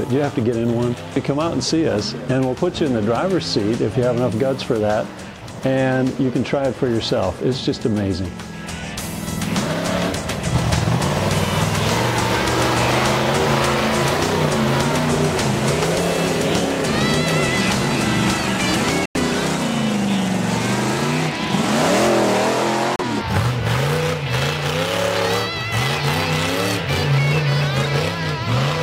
it. You have to get in one. You come out and see us, and we'll put you in the driver's seat if you have enough guts for that, and you can try it for yourself. It's just amazing.